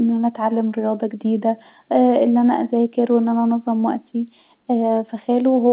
انا اتعلم رياضه جديدة أن انا اسافر وان انا انظم وقتي ف خالو هو